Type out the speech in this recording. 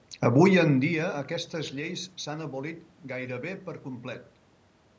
Avui en dia aquestes lleis s'han abolit gairebé per complet.